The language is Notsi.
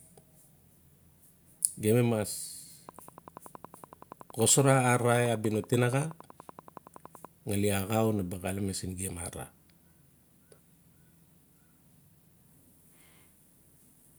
Gem na mas xosara arara abis no tinaxa ngali axau naba xalame siin gem, arara